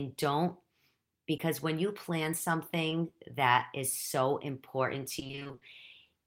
And don't, because when you plan something that is so important to you,